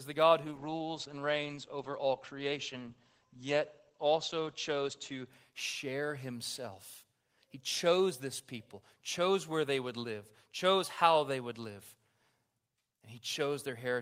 the God who rules and reigns over all creation, yet also chose to share himself. He chose this people, chose where they would live, chose how they would live and He chose their heritage